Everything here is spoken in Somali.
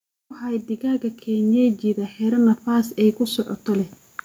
Ku hay digaaga kienyejidha xiro nafas aay kusocoto leeh.